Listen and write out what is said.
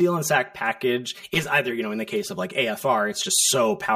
steal and sack package is either, you know, in the case of like AFR, it's just so